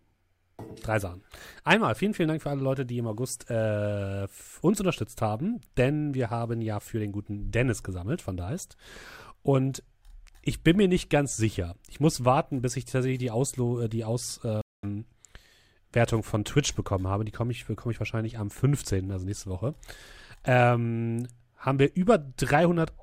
Drei Sachen. Einmal, vielen, vielen Dank für alle Leute, die im August äh, uns unterstützt haben, denn wir haben ja für den guten Dennis gesammelt von Deist. Und ich bin mir nicht ganz sicher. Ich muss warten, bis ich tatsächlich die, Auslo äh, die Auswertung ähm, von Twitch bekommen habe. Die komme ich, bekomme ich wahrscheinlich am 15., also nächste Woche. Ähm, haben wir über 300